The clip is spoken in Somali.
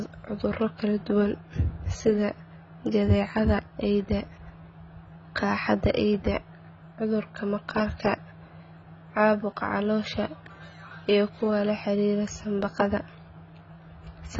cuduro kala duwan sida jadeecada eyda, qaaxada eyda, cudurka maqaarka, caabuqa caloosha iyo kuwa la xiriira